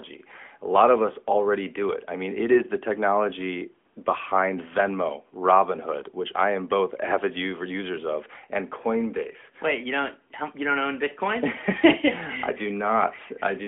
A lot of us already do it. I mean, it is the technology behind Venmo, Robinhood, which I am both avid users of, and Coinbase. Wait, you don't you don't own Bitcoin? I do not. I do